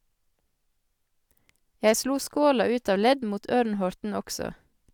- Jeg slo skåla ut av ledd mot Ørn-Horten også.